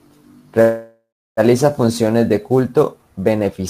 Realiza funciones de culto,